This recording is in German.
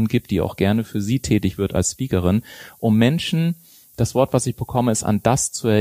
gibt, die auch gerne gerne für Sie tätig wird als Speakerin, um Menschen, das Wort, was ich bekomme, ist an das zu